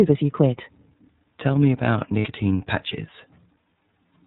as you quit. Tell me about nicotine patches.